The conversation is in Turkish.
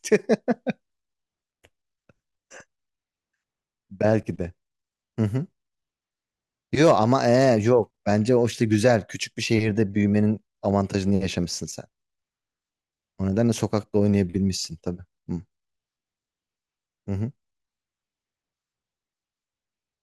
Belki de. Hı hı. Yo ama ee, yok. Bence o işte güzel. Küçük bir şehirde büyümenin avantajını yaşamışsın sen. O nedenle sokakta oynayabilmişsin tabii. Hı hı. hı.